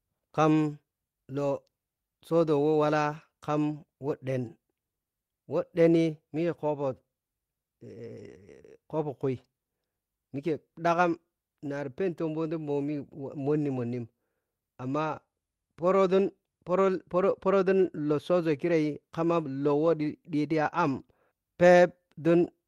kam lotsoȝo wo wala kam wo ɗen wo ɗen mike kobo kobo kui mike ɗigam nari penitsummozun njomin monni-monni amma porozun poro-poro porozun latsozo kyirei kamma lowe ɗi-ɗiti ya amm pepȝun